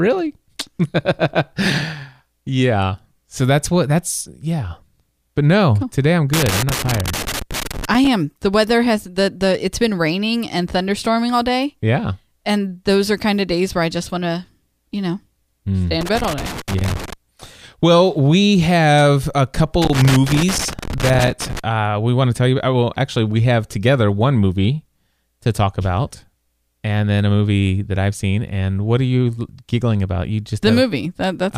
really. yeah. So that's what that's yeah. But no, cool. today I'm good. I'm not tired. I am. The weather has the the it's been raining and thunderstorming all day. Yeah. And those are kind of days where I just want to, you know, mm. stay in bed all day. Yeah. Well, we have a couple movies that uh, we want to tell you. About. Uh, well, actually, we have together one movie to talk about and then a movie that I've seen. And what are you giggling about? You just the have, movie. That, that's